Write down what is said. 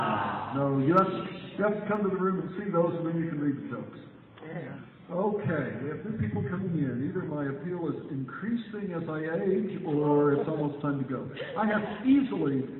No, you have, you have to come to the room and see those and then you can read the jokes. Yeah. Okay, we have new people coming in. Either my appeal is increasing as I age, or it's almost time to go. I have easily